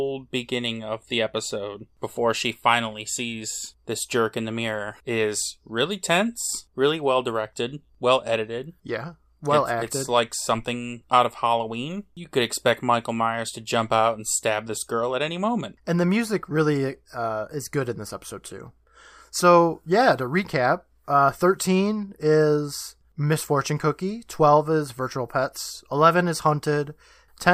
beginning of the episode before she finally sees this jerk in the mirror is really tense, really well directed, well edited. Yeah. Well it's, acted. It's like something out of Halloween. You could expect Michael Myers to jump out and stab this girl at any moment. And the music really uh, is good in this episode too. So yeah, to recap, uh, thirteen is Misfortune Cookie, twelve is Virtual Pets, eleven is Hunted, 10